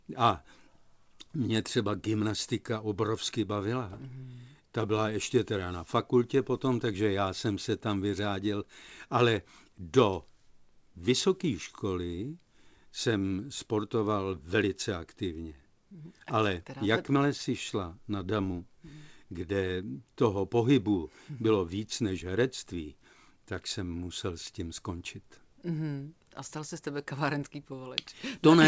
A mě třeba gymnastika obrovsky bavila. Hmm ta byla ještě teda na fakultě potom, takže já jsem se tam vyřádil, ale do vysoké školy jsem sportoval velice aktivně. Ale jakmile si šla na damu, kde toho pohybu bylo víc než herectví, tak jsem musel s tím skončit. Mm-hmm a stal se z tebe kavárenský povaleč. To